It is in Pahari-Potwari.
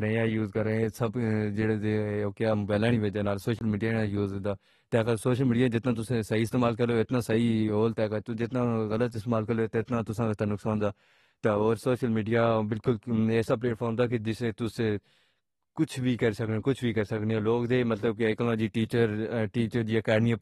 اِیہ یُوس کریں، اِس سب جِدّے جِدّے جِدّے... اِس مبارک نی ویجݨال سوچل میڈیا نے۔ یُوس دا تیکھا سوچل میڈیا جِتھاں تُسیں سئی شمل کریں۔ اِتنا سئی ہول تیکھا تُسیں جِتھاں غلط شمل کریں، اِتنا تُسیں... تُساں تُساں نقصاں دا۔ ٹیچر جی، اکادمی